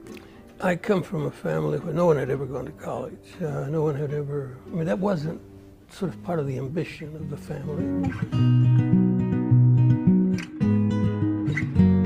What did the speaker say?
I come from a family where no one had ever gone to college. Uh, no one had ever, I mean, that wasn't sort of part of the ambition of the family.